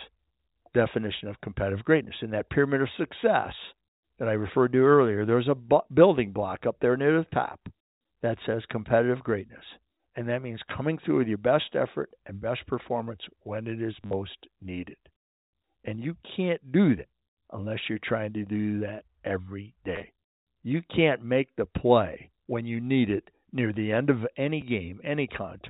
definition of competitive greatness. In that pyramid of success that I referred to earlier, there's a bu- building block up there near the top that says competitive greatness. And that means coming through with your best effort and best performance when it is most needed. And you can't do that unless you're trying to do that every day. You can't make the play when you need it near the end of any game, any contest,